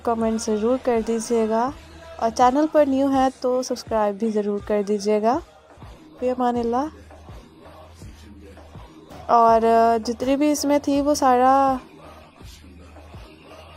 comment ज़रूर कर दीजिएगा और चैनल पर न्यू है तो सब्सक्राइब भी ज़रूर कर दीजिएगा मान ला और जितनी भी इसमें थी वो सारा